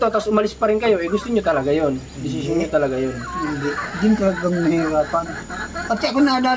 tapos umalis pa rin kayo, eh gusto nyo talaga yon. Decision nyo talaga yon. Hindi. Din talaga nahihirapan. Pati ako nadali